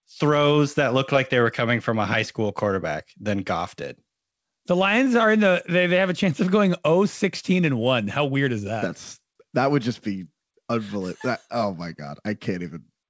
throws that looked like they were coming from a high school quarterback than Goff did. The Lions are in the they, they have a chance of going 0 16 and 1. How weird is that? That's that would just be unbelievable. that, oh my god, I can't even